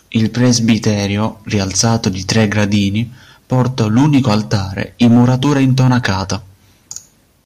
Il presbiterio, rialzato di tre gradini, porta l'unico altare in muratura intonacata.